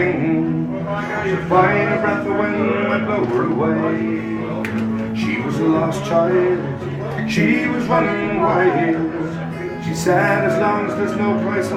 wing. So fine a breath of wind would blow her away. She was a lost child. She was running why She said, as long as there's no price